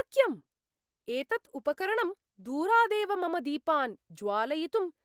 शक्यम्! एतत् उपकरणं दूरादेव मम दीपान् ज्वालयितुं